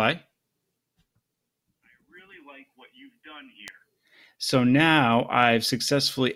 I really like what you've done here. So now I've successfully